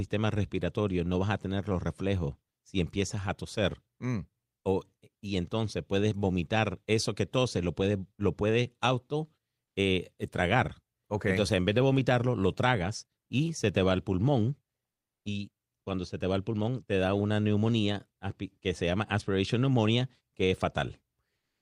sistema respiratorio, no vas a tener los reflejos si empiezas a toser. Mm. y entonces puedes vomitar eso que toses, lo puedes lo puedes auto eh, tragar. Entonces, en vez de vomitarlo, lo tragas y se te va al pulmón y cuando se te va el pulmón, te da una neumonía que se llama aspiration neumonía, que es fatal.